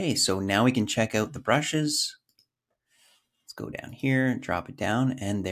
so now we can check out the brushes. Let's go down here, drop it down, and